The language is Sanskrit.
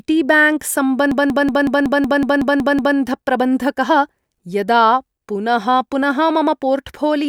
सिटीब्याङ्क् सम्बन्धप्रबन्धकः यदा पुनः पुनः मम